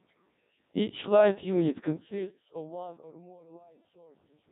Each light unit consists of one or more light sources,